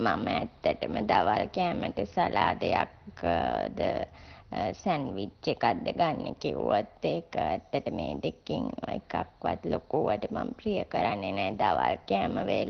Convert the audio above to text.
මම ඇත්තටම දවල් කෑමට සලාදයක් ද, සැන්විච් එකක් ද ගන්නේ කිව්වොත් ඒක ඇත්තටම ඒ දෙකෙන් එකක් වත් ලොකුවට මං ප්‍රිය කරන්නේ නෑ දවල් කෑම